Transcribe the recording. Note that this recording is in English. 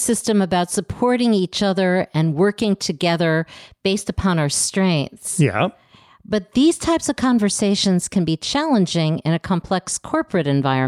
system about supporting each other and working together based upon our strengths. Yeah. But these types of conversations can be challenging in a complex corporate environment.